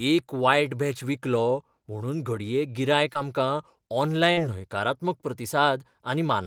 एक वायट बॅच विकलो म्हुणून घडये गिरायक आमकां ऑनलायन न्हयकारात्मक प्रतिसाद आनी